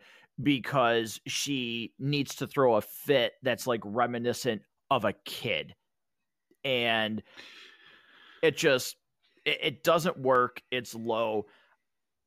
because she needs to throw a fit that's like reminiscent of a kid and it just it, it doesn't work. It's low.